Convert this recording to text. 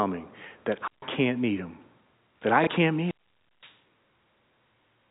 that can't meet them, that I can't